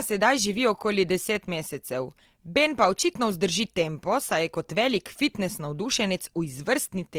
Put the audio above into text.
sedaj živi okoli deset mesecev, Ben pa očitno vzdrži tempo, saj je kot velik fitnes navdušenec v izvrstni